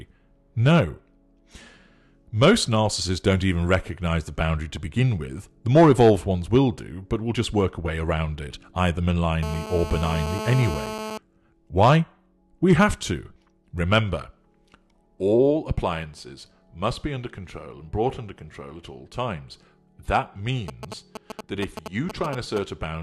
No, most narcissists don't even recognize the boundary to begin with. The more evolved ones will do, but will just work a way around it, either malignly or benignly anyway. Why? We have to. Remember, all appliances must be under control and brought under control at all times. That means that if you try and assert a boundary